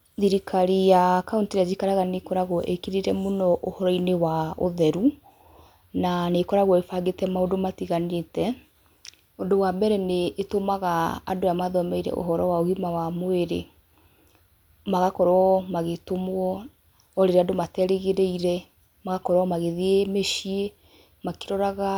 Thirikari ya kauntĩ ĩrĩa njikaraga nĩ ĩkoragwo ĩkĩrĩire mũno ũhoro-inĩ wa ũtheru, na nĩ ĩkoragwo ĩbangĩte maũndũ matiganĩte, ũndũ wa mbere nĩ ĩtũmaga andũ aya mathomeire ũhoro wa ũgima wa mwĩrĩ, magakorwo magĩtũmwo o rĩrĩa andũ materĩgĩrĩire, magakorwo magithiĩ mĩciĩ, makĩroraga